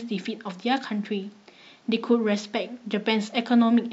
defeat of their country they could respect Japan's economic